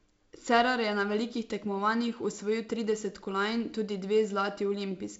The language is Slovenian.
Cerar je na velikih tekmovanjih osvojil trideset kolajn, tudi dve zlati olimpijski.